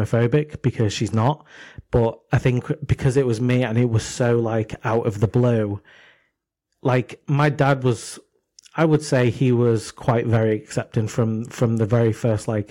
homophobic because she's not but i think because it was me and it was so like out of the blue like my dad was I would say he was quite very accepting from from the very first like